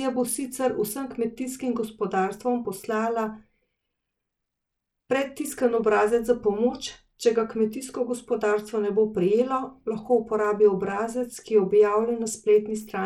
bo sicer vsem kmetijskim gospodarstvom poslala predtiskan obrazec za pomoč, če ga kmetijsko gospodarstvo ne bo prejelo, lahko uporabi obrazec, ki je objavljen na spletni strani